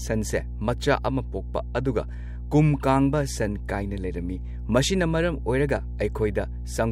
ꯁꯟꯁꯦ ꯃꯆꯥ ꯑꯃ ꯄꯣꯛꯄ ꯑꯗꯨꯒ ꯀꯨꯝ ꯀꯥꯡꯕ ꯁꯟ ꯀꯥꯏꯅ ꯂꯩꯔꯝꯃꯤ꯫ ꯃꯁꯤꯅ ꯃꯔꯝ ꯑꯣꯏꯔꯒ ꯑꯩꯈꯣꯏꯗ